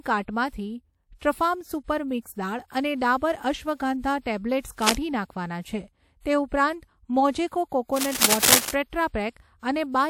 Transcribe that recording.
કાર્ટમાંથી Truefarm super mix દાળ અને ડાબર અશ્વગંધા ટેબ્લેટ્સ કાઢી નાખવાના છે તે ઉપરાંત મોજેકો કોકોનટ વોટર ટેટ્રાપેક અને બાય